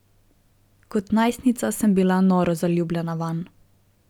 Kot najstnica sem bila noro zaljubljena vanj.